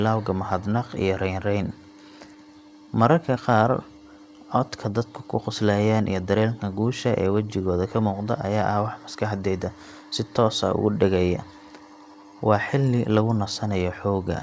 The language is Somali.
bilowga mahadnaq iyo reeyaan. Mararka qaar, codka dadku ku qoslayaan iyo dareenka guusha ee wajigooda ka muuqda ayaa ah wax maskaxda si toos ah ugu dhegaya. Waa xilli lagu nasanayo xoogaa,